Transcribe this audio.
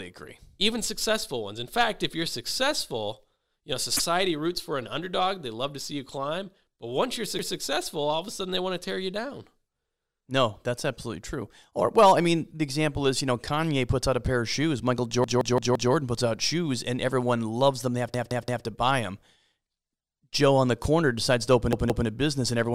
agree. Even successful ones. In fact, if you're successful, you know, society roots for an underdog. They love to see you climb. But once you're successful, all of a sudden they want to tear you down. No, that's absolutely true. Or well, I mean, the example is, you know, Kanye puts out a pair of shoes, Michael Jordan puts out shoes and everyone loves them, they have to buy them. Joe on the corner decides to open a business, and everyone's